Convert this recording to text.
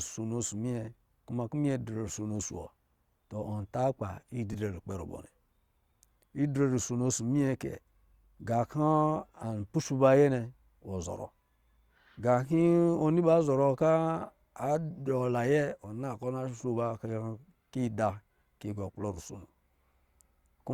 risono ɔsɔ̄ minyɛ kuma kɔ̄ minyɛ drɛ rusono ɔsɔ̄ wɔ, tɔ wɔ ta akpa ididrɛ lukpɛ rubɔ nnɛ wa idrɛ rusono ɔsɔ̄ minɔɛ ke gā kɔ̄ a pusu ba ayɛ nnɛ wɔ zɔrɔ ga kɔ̄ ni kɔ̄ apɔ anayɛ wɔ na kɔ̄ na sho ba kɔ̄ yi da kɔ̄ yi gɔ kɔ rusono.